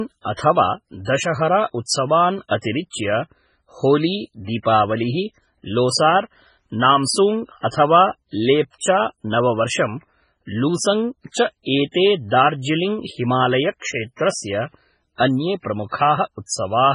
अथवा दशहरा उत्सवान् अतिरिच्य होली, दीपावलिः, लोसार्, नामसूङ्ग् अथवा लेप्चा नववर्षं, लूसूङ्ग् च एते दार्जिलिङ्ग् हिमालयक्षेत्रस्य अन्ये प्रमुखाः उत्सवाः